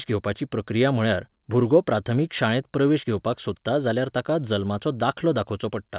घेवपाची प्रक्रिया म्हळ्यार, भुरगो प्राथमीक शाळेंत प्रवेश घेवपाक सोदता जाल्यार ताका जल्माचो दाखलो दाखोवचो पडटा